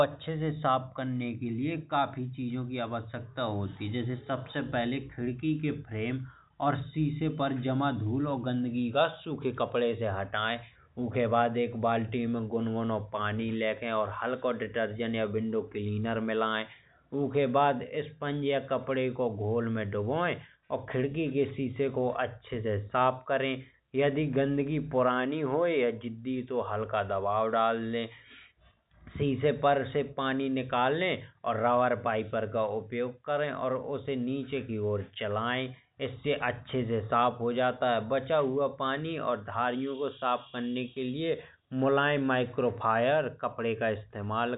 अच्छे से साफ करने के लिए काफी चीज़ों की आवश्यकता होत है। जैसे सबसे पहले खिड़की के फ्रेम शीशे पर जमा धूल और गंदगी को सूखे कपड़े से हटाए। उके बाद एक बाल्टी में गुनगुना पानी लेके और हल्को डिटर्जेंट या विंडो क्लीनर मिलाए। उखे बाद स्पॉन्ज या कपड़े को घोल में डुबोएं और खिड़की के शीशे को अच्छे से साफ करें। यदि गंदगी पुरानी होय या जिद्दी होय तो हल्का सा दबाव डाल दे। शीशे पर से पानी निकालने और रबर पाइपर का उपयोग करे। और उसे नीचे की ओर चलाएं इस से अच्छे से साफ हो जात है। और बचा हुआ पानी और धारियों को साफ करने के लिए मुलायम माइक्रो फाइबर कपड़े का इस्तेमाल